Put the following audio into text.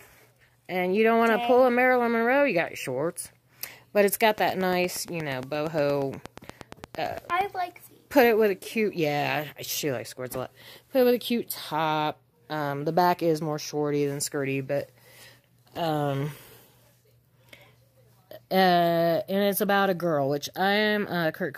and you don't want to pull a Marilyn Monroe, you got your shorts. But it's got that nice, you know, boho. Uh, I like these. Put it with a cute, yeah, she likes skirts a lot. Put it with a cute top. Um, the back is more shorty than skirty, but um, uh, and it's about a girl, which I am a Kurt